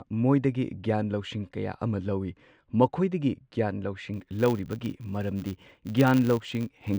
ꯃꯣꯏꯗꯒꯤ ꯒ꯭ꯌꯥꯟ ꯂꯧꯁꯤꯡ ꯀꯌꯥ ꯑꯃ ꯂꯧꯢ ꯃꯈꯣꯏꯗꯒꯤ ꯒ꯭ꯌꯥꯟ ꯂꯧꯁꯤꯡ ꯂꯧꯔꯤꯕꯒꯤ ꯃꯔꯝꯗꯤ ꯒ꯭ꯔꯥꯟ ꯂꯧꯁꯤꯡ